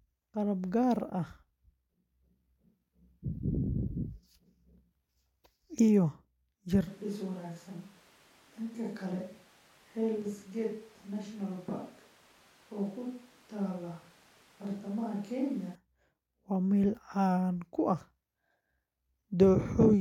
qalab gaar ah, iyo jirdhis wanaagsan. Dhanka kale, Hell’s Gate National Park, oo ku taalla bartamaha Kenya, waa meel caan ku ah dooxooyin